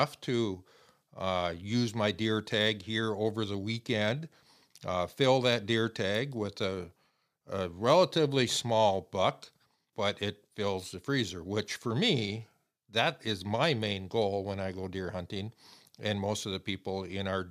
enough to uh, use my deer tag here over the weekend uh, fill that deer tag with a, a relatively small buck but it fills the freezer, which for me, that is my main goal when I go deer hunting. And most of the people in our